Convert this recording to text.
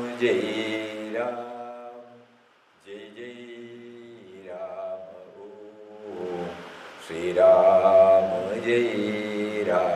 Jai Ram Jai Jai Ram Ram Jai